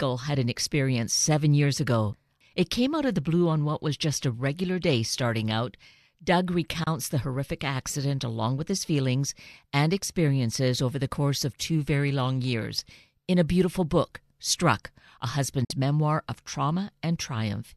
had an experience seven years ago. It came out of the blue on what was just a regular day starting out. Doug recounts the horrific accident along with his feelings and experiences over the course of two very long years in a beautiful book, Struck, a husband's memoir of trauma and triumph.